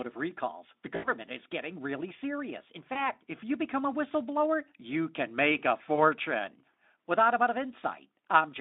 recalls, the government is getting really serious. In fact, if you become a whistleblower, you can make a fortune. With Automotive Insight, I'm